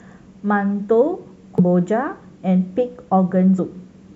mantou Kemboja and pig organ soup